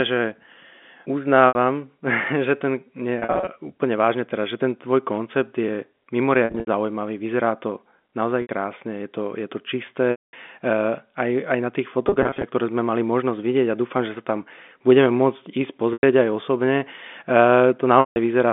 že uznávam, že ten, nie, úplne vážne teraz, že ten tvoj koncept je mimoriadne zaujímavý, vyzerá to naozaj krásne, je to, je to čisté, aj, aj na tých fotografiách, ktoré sme mali možnosť vidieť a dúfam, že sa tam budeme môcť ísť pozrieť aj osobne, e, to naozaj vyzerá